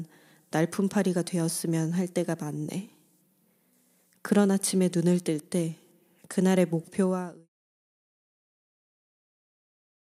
날품팔이가 되었으면 할 때가 많네. 그런 아침에 눈을 뜰 때 그날의 목표와 의욕, 기대 따위를 가질 수 있지